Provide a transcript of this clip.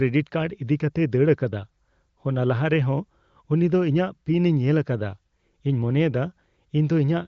Credit card ᱤᱫᱤᱠᱟᱛᱮᱭ ᱫᱟᱹᱲ ᱟᱠᱟᱫᱟ ᱾ ᱚᱱᱟ ᱞᱟᱦᱟᱨᱮ ᱦᱚᱸ ᱩᱱᱤ ᱫᱚ ᱤᱧᱟᱜ ᱯᱤᱱᱼᱮ ᱧᱮᱞ ᱟᱠᱟᱫᱟ ᱾ ᱤᱧ ᱢᱚᱱᱮᱭᱮᱫᱟ ᱤᱧ ᱫᱚ ᱤᱧᱟᱜ